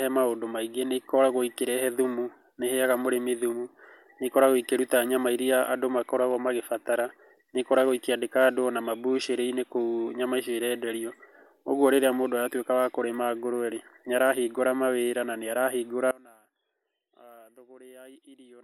maũndũ maingĩ, nĩ ikoragwo ikĩrehe thumu, nĩ iheaga mũrĩmi thumu, nĩ ikoragwo ikĩruta nyama irĩa andũ makoragwo magĩbatara, nĩ ikoragwo ikĩandĩka andũ ona mambucĩrĩ-inĩ kũu nyama icio irenderio, koguo rĩrĩa mũndũ aratuĩka wa kũrĩma ngũrũwe rĩ, nĩ arahingũra mawĩra na nĩarahingũra